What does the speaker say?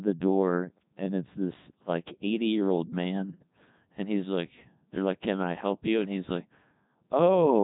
the door and it's this like eighty year old man, and he's like, they're like, "Can I help you?" And he's like, "Oh,